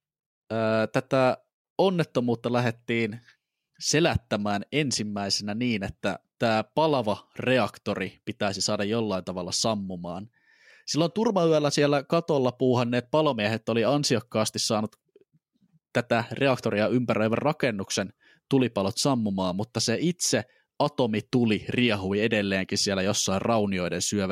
Öö, tätä onnettomuutta lähdettiin selättämään ensimmäisenä niin, että tämä palava reaktori pitäisi saada jollain tavalla sammumaan. Silloin turmayöllä siellä katolla puuhanneet palomiehet oli ansiokkaasti saanut tätä reaktoria ympäröivän rakennuksen tulipalot sammumaan, mutta se itse atomituli riehui edelleenkin siellä jossain raunioiden